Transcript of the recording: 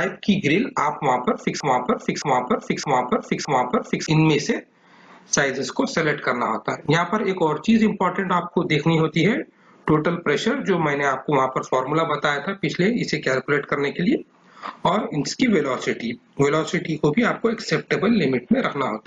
type की grill आप वहां पर फिक्स इनमें से साइजेस को सेलेक्ट करना होता है यहाँ पर एक और चीज इंपॉर्टेंट आपको देखनी होती है टोटल प्रेशर जो मैंने आपको वहां पर फॉर्मूला बताया था पिछले इसे कैलकुलेट करने के लिए और इसकी वेलोसिटी वेलोसिटी को भी आपको एक्सेप्टेबल लिमिट में रखना होता